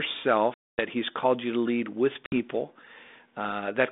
yourself, that He's called you to lead with people uh, that can